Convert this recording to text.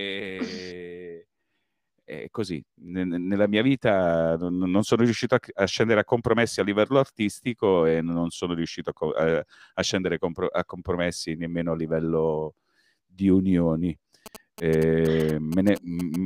e, così, N- nella mia vita non, non sono riuscito a, a, scendere a compromessi a livello artistico e non sono riuscito a, co- a, scendere compro- a compromessi nemmeno a livello di unioni. Eh, ne, mi,